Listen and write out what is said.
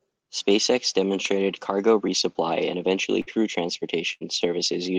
SpaceX demonstrated cargo resupply and eventually crew transportation services